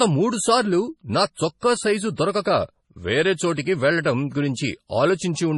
మూడుసార్లు నా చొక్కా సైజు దొరకక వేరే చోటికి వెళ్లటం గురించి ఆలోచించి